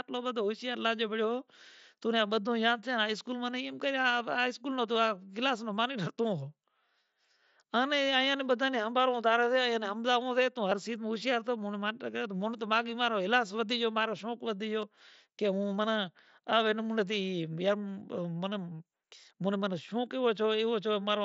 اٹلو بدھو ھوشیار لاجو بیڑو ھو تو نے آ بدھو یاد سے آ اسکول ما ایم کرے آ آ اسکول نوں مانن ھتو۔ انے اے ایاں نے بدھے نے ھمباڑووں تارے سے اینے ھمجاؤوں سہ تو ھر چیز ما ھوشیار توں موں مانٹر کر دوں توں من توں مارے کلاس ودھیجیو کہ مو منا آ ورے مونا تھی وئم منم موں مے مارو شوق ایوو چھو ایوو چھو تو مارا